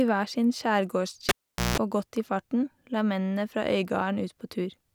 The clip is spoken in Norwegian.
I hver sin skjærgårdsjeep, og godt i farten, la mennene fra Øygarden ut på tur.